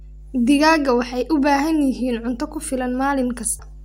Digaagga waxay u baahan yihiin cunto ku filan maalin kasta.